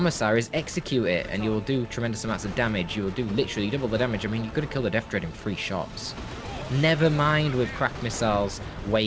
Commissar is execute it, and you will do tremendous amounts of damage. You will do literally double the damage. I mean, you could have killed the Death Dread in three shots. Never mind with crack missiles weighing